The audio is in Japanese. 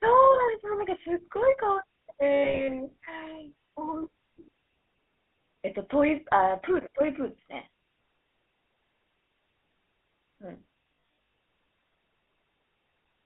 うなんです。もうなんかすっごい可愛くて。ほんえっと、トイ、あ、プール、トイプールですね。うん。